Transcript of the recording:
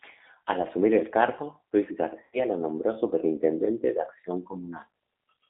Al asumir el cargo, Luis García lo nombró superintendente de acción comunal.